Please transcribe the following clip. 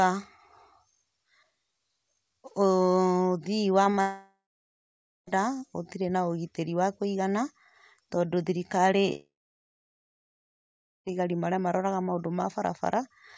ũthii wa gũtirĩ na ũgitĩri wa kũigana, tondũ thirikari thigari marĩa maroraga maũndũ ma barabara,